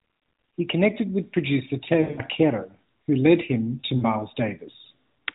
He connected with producer Teo Macero, who led him to Miles Davis.